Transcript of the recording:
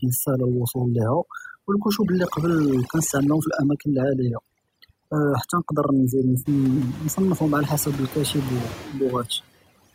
סהלה אלוסול ליהא, ואלכתוב לי קבל כנסטעמלהום פי אלאמאכן אלעאליה חתא נקדר נזיד נצנפהום עלא חסב אלכאתב ואללועאת